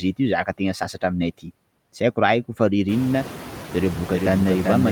io zaka tena sasatra aminay aty, tsy haiko raha io koafa ririna, zareo boaka a Antananarivo any mandefa